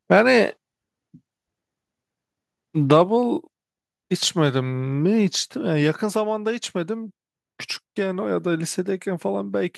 Yani Double içmedim mi içtim. Yani yakın zamanda içmedim. Küçükken o ya da lisedeyken falan belki